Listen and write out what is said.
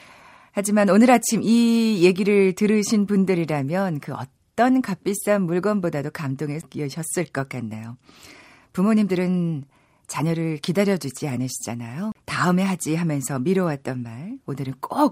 하지만 오늘 아침 이 얘기를 들으신 분들이라면 그 어떤 어떤 값비싼 물건보다도 감동의 느끼셨을 것 같네요. 부모님들은 자녀를 기다려주지 않으시잖아요. 다음에 하지 하면서 미뤄왔던 말, 오늘은 꼭